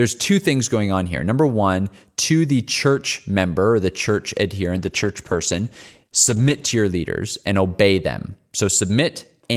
there's two things going on here. Number one, to the church member, the church adherent, the church person, submit to your leaders and obey them. So, submit